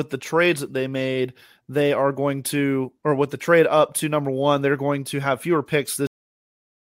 the trades that they made, they are going to, or with the trade up to number one, they're going to have fewer picks this